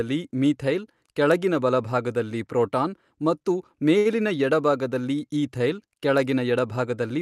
methyl ಕೆಳಗಿನ ಬಲಭಾಗದಲ್ಲಿ proton ಮತ್ತು ಮೇಲಿನ ಎಡಭಾಗದಲ್ಲಿ ಈಥೈಲ್ ಕೆಳಗಿನ ಎಡಭಾಗದಲ್ಲಿ